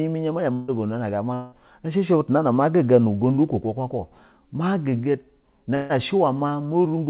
izha ma da ugundo nana gazha mada butu na ba gugu nu ugudu oko ko kaka u ma guga nana shɛ uwɛ ma